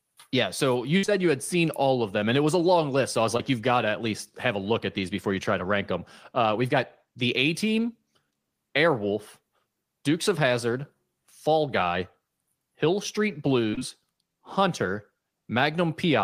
Yeah. So you said you had seen all of them, and it was a long list. So I was like, you've got to at least have a look at these before you try to rank them. Uh, we've got the A Team, Airwolf, Dukes of Hazzard, Fall Guy, Hill Street Blues, Hunter, Magnum PI,